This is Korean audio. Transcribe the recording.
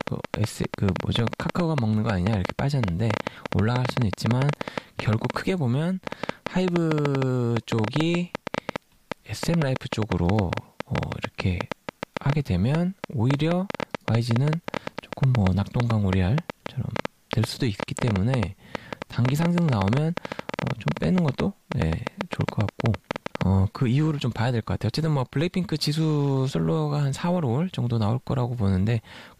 어, S, 그 뭐죠 카카오가 먹는 거 아니냐 이렇게 빠졌는데 올라갈 수는 있지만 결국 크게 보면 하이브 쪽이 SM 라이프 쪽으로 어, 이렇게 하게 되면 오히려 YG는 조금 뭐 낙동강 오리알처럼 될 수도 있기 때문에 단기 상승 나오면 어 좀 빼는 것도 예, 좋을 것 같고 어, 그이후를좀 봐야 될 것 같아요. 어쨌든 뭐 블랙핑크 지수 솔로가 한 4월, 5월 정도 나올 거라고 보는데